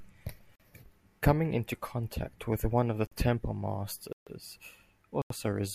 Coming into contact with one of the temple masters also